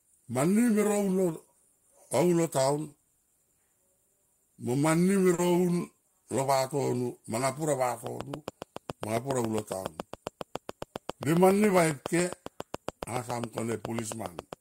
mani me ro unlo, aun lo town mo mani me ro un lo vatono manga pur e vatono, manga pur e lo town. Ne mani vae pke anga sae mung kone police man